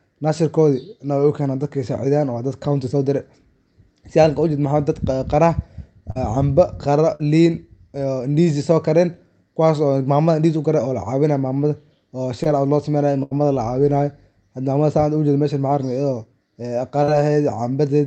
nasirkodi dadka wey u kenenan waa dadka countiga sodire .Sidha hada sawirka oga jedo maxa waye canbo, qara ,lin, ndizi so karen kuwaso mamada ndizi sokaren oo lacawinayo ,hada mamada san meshan oga jedno maxa waye kuwaso qarahedi, canbadedhi